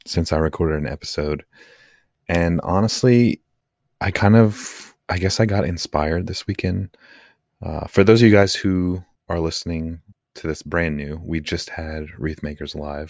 since I recorded an episode. And honestly, I kind of, I guess I got inspired this weekend. Uh, for those of you guys who are listening to this brand new, we just had Wreathmakers Live